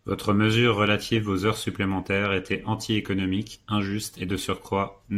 Votre mesure relative aux heures supplémentaires était anti-économique, injuste et, de surcroît,